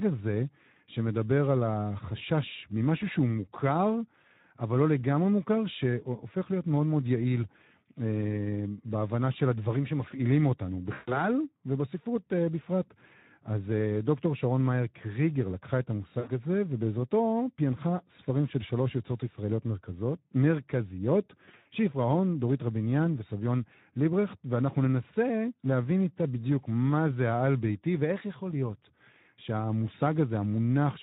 הזה שמדבר על החשש ממשהו שהוא מוכר, אבל לא לגמרי מוכר, שהופך להיות מאוד מאוד יעיל אה, בהבנה של הדברים שמפעילים אותנו בכלל, ובספרות אה, בפרט. אז אה, דוקטור שרון מאייר קריגר לקחה את המושג הזה, ובעזרתו פענחה ספרים של שלוש יוצאות ישראליות מרכזות, מרכזיות, שיפרה הון, דורית רביניאן וסביון ליברכט, ואנחנו ננסה להבין איתה בדיוק מה זה העל-ביתי ואיך יכול להיות שהמושג הזה, המונח